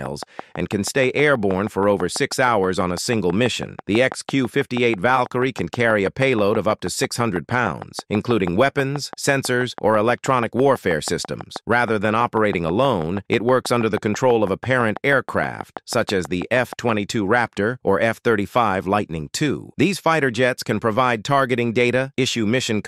and can stay airborne for over six hours on a single mission. The XQ-58 Valkyrie can carry a payload of up to 600 pounds, including weapons, sensors, or electronic warfare systems. Rather than operating alone, it works under the control of a parent aircraft, such as the F-22 Raptor or F-35 Lightning II. These fighter jets can provide targeting data, issue mission